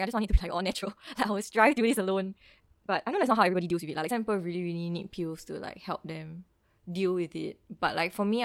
I just want it to be like all natural. like I will strive through this alone. But I know that's not how everybody deals with it. Like, like some people really, really need pills to like help them deal with it. But like for me,